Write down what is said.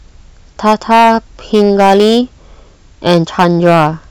Tata Pingali and Chandra